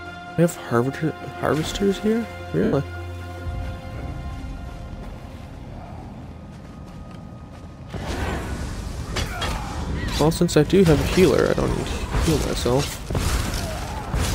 We have harvester harvesters here? Really? Well, since I do have a healer, I don't need to heal myself.